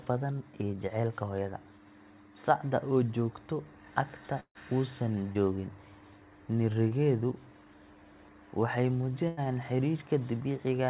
badan iyo jacaylka hooyada. Sacda oo joogta agta uusan joogin nirigeedu waxay muujiyaan xidhiidhka dabiiciga